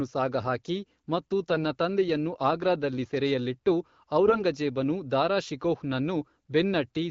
ಸಾಗಹಾಕಿ, ಮತ್ತು ತನ್ನ ತಂದೆಯನ್ನು ಆಗ್ರಾದಲ್ಲಿ ಸೆರೆಯಲ್ಲಿಟ್ಟು, ಔರಂಗಜೇಬನು ದಾರಾ ಶಿಕೋಹ್ ನನ್ನು ಬೆನ್ನಟ್ಟಿ